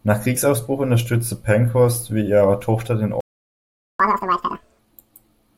Nach Kriegsausbruch unterstützte Pankhurst wie ihre Tochter den Order of the White Feather.